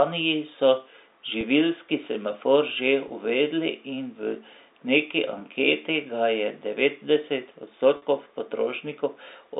so živilski semafor že uvedli in v neki anketi ga je devetdeset odstotkov potrošnikov